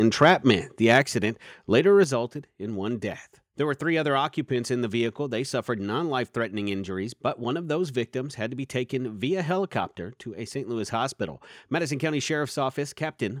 entrapment. The accident later resulted in one death. There were three other occupants in the vehicle. They suffered non life threatening injuries, but one of those victims had to be taken via helicopter to a St. Louis hospital. Madison County Sheriff's Office Captain